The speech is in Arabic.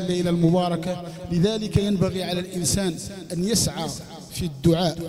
الليلة المباركة لذلك ينبغي على الإنسان أن يسعى في الدعاء